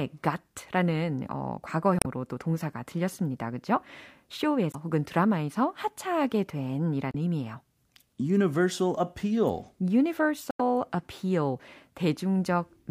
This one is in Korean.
got라는 어, 과거형으로 또 동사가 들렸습니다. 그렇죠? 쇼에서 혹은 드라마에서 하차하게 된이라는 의미예요. universal appeal. universal appeal. 대중적